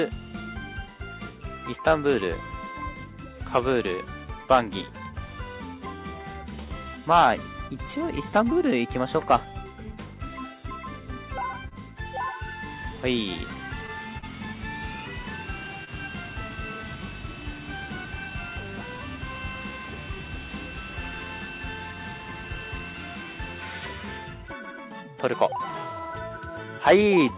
イスタンブール、カブール、バンギ。まあ、一応イスタンブール行きましょうか。はい。トルコ。はい、